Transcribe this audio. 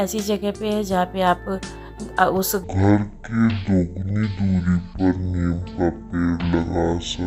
ऐसी जगह पे है जहाँ पे आप उस घर के दोगुनी दूरी पर नीम का पेड़ लगा